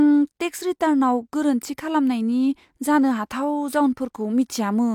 Tax रिटार्नाव गोरोन्थि खालामनायनि जानो हाथाव जाउनफोरखौ मिथियामोन।